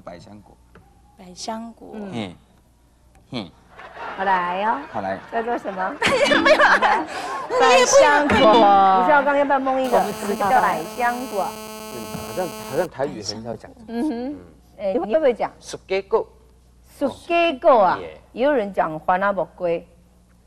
百香果。百香果。嗯。哼。我来哟。好来。叫做什么？百香果。道绍刚要不要蒙一个？什么叫百香果？好像好像台语很少讲。嗯哼，哎，你会不会讲？熟鸡狗，熟鸡狗啊，也有人讲花纳木龟。